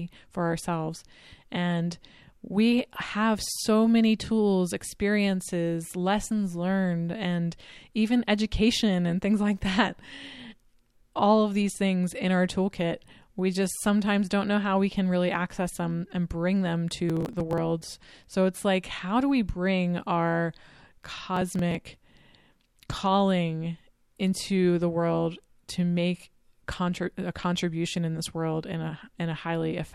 for ourselves. And we have so many tools, experiences, lessons learned, and even education and things like that. All of these things in our toolkit. We just sometimes don't know how we can really access them and bring them to the world. So it's like, how do we bring our cosmic calling into the world to make contri- a contribution in this world in a in a highly